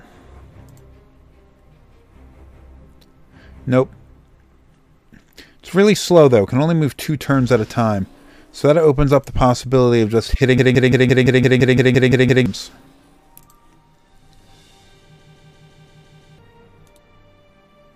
Nope. It's really slow though, can only move two turns at a time. So that opens up the possibility of just hitting distance.